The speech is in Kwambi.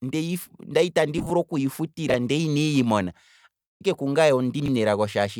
ndali tandi yivulu okuyi futila ndele inandi yimona, ashike kungaye ondimunelago shaashi,